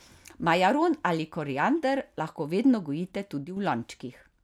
Majaron ali koriander lahko vedno gojite tudi v lončkih.